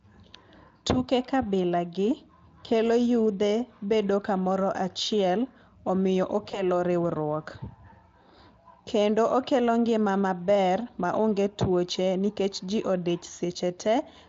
Tuke kabilagi kelo yudhe bedo kamoro achiel omiyo okelo riwruok. Kendo okelo ngima maber maonge tuoche nikech ji odich seche te